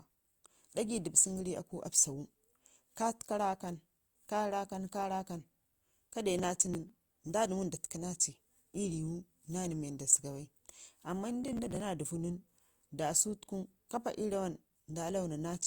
ɗagai dəbsəngəri ii aku gabsawu kaa təka rakan, ka rakan, kara kan ka denaci nən ɗaga da takə naci ii əii tunu amman inde nda dan a dəvuu nən dasutu ku kapa krawan nda lawan naa